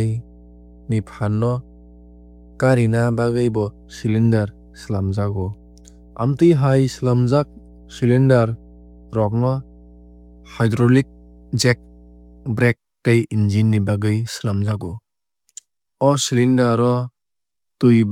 ni phaan no karina bagwui bo cylinder swlamjago. Amtwui hai swlamjak cylinder rok no khe hydraulic jack brake tei engine ni bagwui swlamjago. O cylinder o twui